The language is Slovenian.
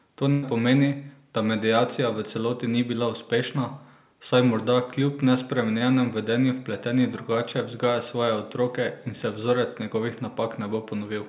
To ne pomeni, da mediacija v celoti ni bila uspešna, saj morda kljub nespremenjenemu vedenju vpleteni drugače vzgaja svoje otroke in se vzorec njegovih napak ne bo ponovil.